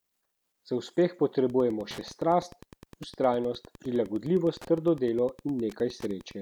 Za uspeh potrebujemo še strast, vztrajnost, prilagodljivost, trdo delo in nekaj sreče.